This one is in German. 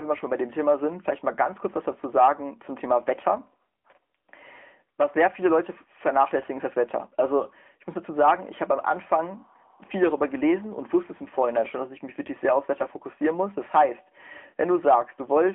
wenn wir schon bei dem Thema sind, vielleicht mal ganz kurz was dazu sagen zum Thema Wetter. Was sehr viele Leute vernachlässigen, ist das Wetter. Also ich muss dazu sagen, ich habe am Anfang viel darüber gelesen und wusste es im Vorhinein schon, dass ich mich wirklich sehr aufs Wetter fokussieren muss. Das heißt, wenn du sagst, du